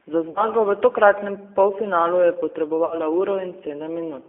Za zmago v tokratnem polfinalu je potrebovala uro in sedem minut.